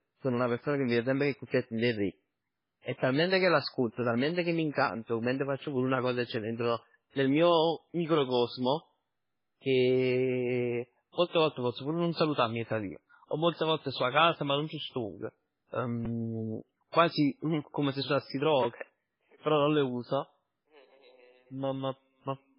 sono una persona ca vive semp co 'e cuffiett dint 'e recchie. E talmente che l'ascolto, talmente che mi incanto mentre faccio pure una cosa accedo dentro nel mio microcosmo e molte volte pozz pur nun salutà miezz 'a vij. O molte volte stong 'a cas ma nun ci stong. Quasi come se usassi droghe, però non le uso m'-m'-m'